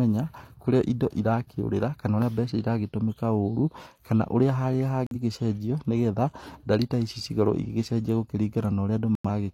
ũrĩa indo irakĩũrĩra kana ũrĩa mbeca iragĩtũmĩka ũru. Kana harĩa hangĩgĩcenjio nĩ getha ndari ta ici cikorwo igĩgĩcenjia kũringana na ũrĩa andũ